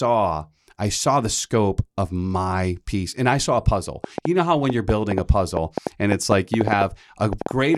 saw I saw the scope of my piece and I saw a puzzle. You know how when you're building a puzzle and it's like you have a greater